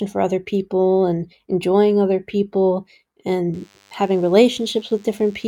for other people and enjoying other people and having relationships with different